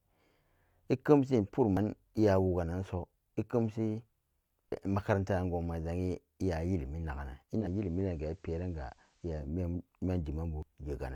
ekemshin purumanso ekemshi makarantran go'onbu mazangin iya illimi nagganan enak illimi deriga eperanga iyamem demanbu nyega-nan